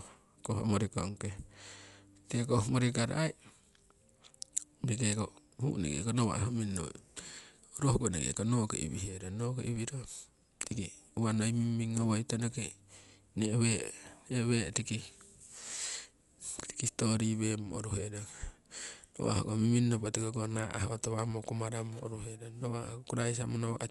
mori kongke tiki koh morikaro aii eneke ko noki iwihe rong noki iwiro tiki uwa noi mimming ngowoi tonoki ne'wee tiki ne'wee tiki stori wemmo uruherong. Nawa' hoo mimming nopo tikoko naaho tawammo kumaramo uruhe rong, nawa' hoo kuraisa ngung mowa'a